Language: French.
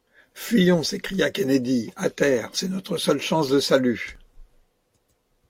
Fuyons! s’écria Kennedy ! à terre ! c’est notre seule chance de salut !